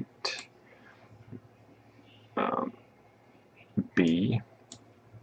um, be